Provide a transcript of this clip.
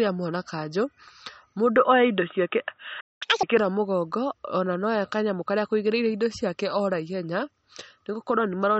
mona kanjũ, mũndũ oya indo ciake acĩkĩre mũgongo, ona noya kanyamũ karĩa ekũigĩrĩire indo ciake ora ihenya, nĩ gũkorwo nĩ maroneka